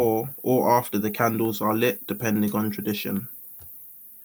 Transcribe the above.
before or after the candles are lit depending on tradition.